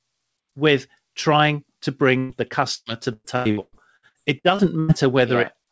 with trying to bring the customer to the table. It doesn't matter whether yeah. it